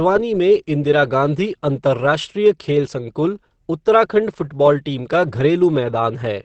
हल्द्वानी में इंदिरा गांधी अंतर्राष्ट्रीय खेल संकुल उत्तराखंड फ़ुटबॉल टीम का घरेलू मैदान है।